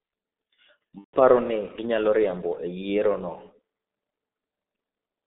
maparo ni ginyalo riambo e yiero no...